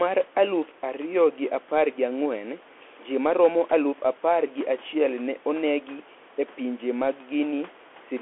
mar aluf ariyo gi apar gi ang`wen, ji maromo aluf apar gi achiel ne onegi e pinje mag Guinea, Sierra